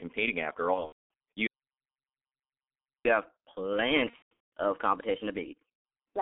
competing after all. You have plenty of competition to beat.